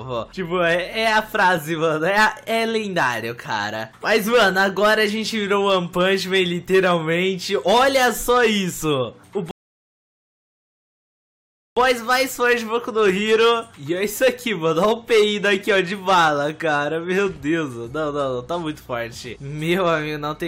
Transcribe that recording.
ó. Tipo, é, é a frase frase, mano, é, é lendário, cara. Mas, mano, agora a gente virou One Punch Man, literalmente. Olha só isso o boss mais forte de Boku no Hero. E é isso aqui, mano. Olha o PI daqui, ó, de bala, cara. Meu Deus. Não, não, não. Tá muito forte. Meu amigo, não tem